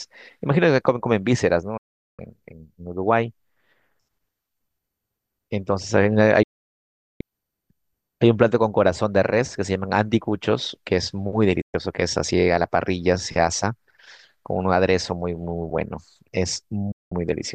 Imagino que comen, comen vísceras, ¿no? en, en Uruguay. Entonces hay, una- hay hay un plato con corazón de res que se llaman anticuchos, que es muy delicioso, que es así a la parrilla, se asa con un aderezo muy, muy bueno. Es muy, muy delicioso.